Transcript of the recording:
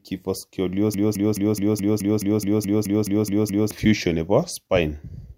kyphoscoliosis fusion nepo spine.